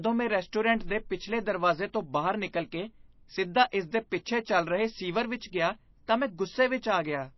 ਮੈਂ ਰੈਸਟੋਰੈਂਟ ਦੇ ਪਿਛਲੇ ਦਰਵਾਜ਼ੇ ਤੋਂ ਬਾਹਰ ਨਿਕਲ ਕੇ ਸਿੱਧਾ ਇਸ ਦੇ ਪਿੱਛੇ ਚੱਲ ਰਹੇ ਸੀਵਰ ਵਿੱਚ ਗਿਆ ਤਾਂ ਮੈਂ ਗੁੱਸੇ ਵਿੱਚ ਆ ਗਿਆ।